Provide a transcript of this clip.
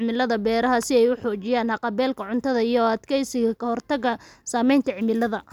cilmiga beeraha si ay u xoojiyaan haqab-beelka cuntada iyo u adkeysiga ka hortagga saameynta cimilada.